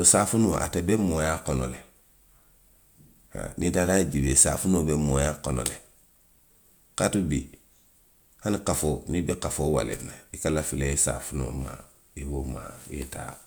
saafinoo, ate be mooyaa kono le. Haa, niŋ i taata a jiibee, saafinoo be mooyaa kono le. Kaatu bii, hani kafoo, niŋ i be kafoo waliŋ na. i ka lafi le i ye saafinoo maa, i ye wo maa, i ye taa